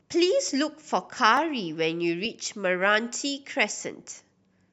please look for Kari when you reach Meranti Crescent